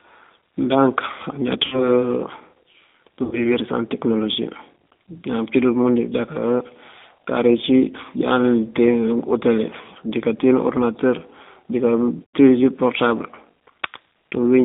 Ndank añaţ pëwibërir saŋ tekënologi ñaan pëncí ţí umundu wí pënjáka kari cí jata nteen utele díka teen uworëdinatër dika utilizer porëtabël ţí bíwínjí